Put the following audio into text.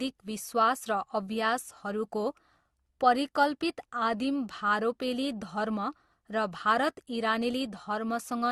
विश्वास र अभ्यासहरूको परिकल्पित आदिम भारोपेली धर्म र भारत इरानेली धर्मसँग